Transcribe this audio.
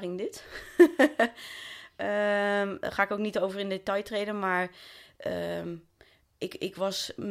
dit. Ehm, daar ga ik ook niet over in detail treden, maar ehm, ik, ik was